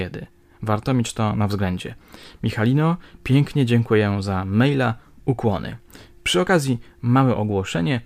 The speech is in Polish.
niekiedy. Warto mieć to na względzie. Michalino, pięknie dziękuję za maila, ukłony. Przy okazji małe ogłoszenie.